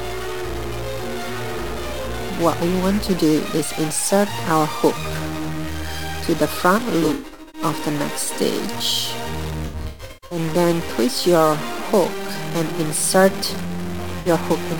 What we want to do is insert our hook to the front loop of the next stitch and then twist your hook and insert your hook